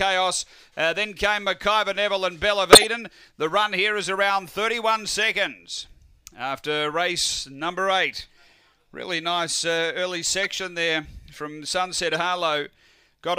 Chaos. Uh, then came McIver Neville and Bell of Eden. The run here is around 31 seconds after race number eight. Really nice uh, early section there from Sunset Harlow. Got